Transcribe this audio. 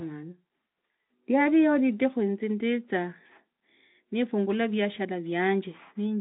itamanu. Riario ridhikhu riu inze ndizaa nifungula viashara vianje